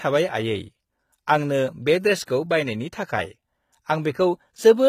थाबाय आयै! आंनो बे ड्रेसखौ बायनायनि थाखाय, आं बेखौ जोबोद